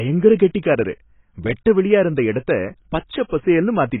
பயங்கர கெட்டிக்காரரு, வெட்ட வெளியா இருந்த இடத்த பச்ச பசேல்னு மாத்திட்டாரு.